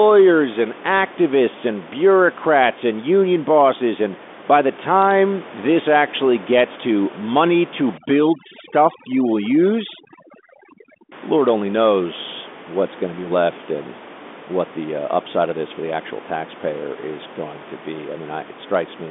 lawyers and activists and bureaucrats and union bosses and by the time this actually gets to money to build stuff you will use, Lord only knows what's going to be left and what the uh, upside of this for the actual taxpayer is going to be. I mean, I, it strikes me